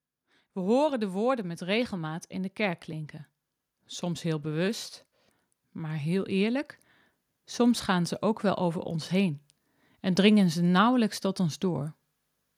We horen de woorden met regelmaat in de kerk klinken. Soms heel bewust, maar heel eerlijk, soms gaan ze ook wel over ons heen en dringen ze nauwelijks tot ons door.